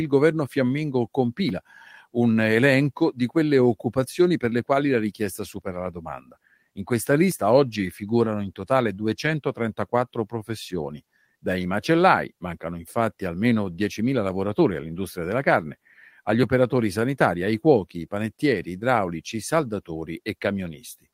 il governo fiammingo compila un elenco di quelle occupazioni per le quali la richiesta supera la domanda. In questa lista oggi figurano in totale 234 professioni. Dai macellai mancano infatti almeno 10.000 lavoratori all'industria della carne agli operatori sanitari, ai cuochi, panettieri, idraulici, saldatori e camionisti.